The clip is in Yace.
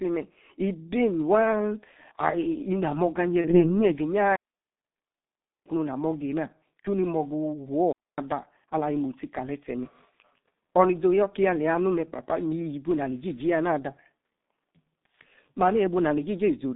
mer, ebim waan, ni-na morga ne-greba-egre-epa, iyi ah na morga ena, chui ni-morga ufu, ada alah, ayi mostie kale, teh mer or ni-ze oh yor ki mer, papa, me-bu na ni-jiji-yanah ada, ma, ha, ni-yi-bu na-ni ijiji